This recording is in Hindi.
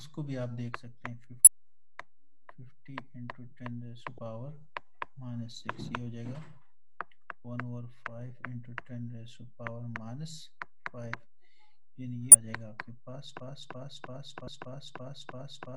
उसको भी आप देख सकते हैं fifty into ten raise power minus six ये हो जाएगा one over five into ten raise power minus five यानी ये जाएगा आपके पास